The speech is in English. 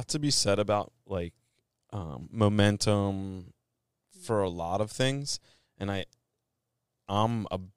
to be said about like um, momentum for a lot of things and I I'm a